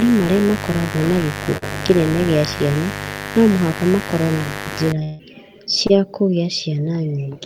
marĩa makoragwo na gĩkuũ kĩnene gĩa ciana no mũhaka makorũo na njĩra cia kũgĩa ciana nyingĩ.